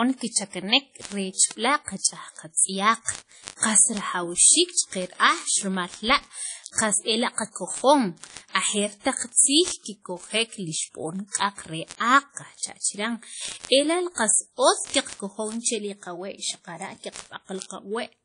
kichakanek reech b'la' kach'aj katz'yaq qas rajawxiik chaqa ra'aj rimal la' qas ela' qakojon ajeer taq tziij kikojek li xib'on q'aq re aaq kajcha' chiran ela' qas otz qakojon chel qawee' xaqara' qeqb'aq qawee'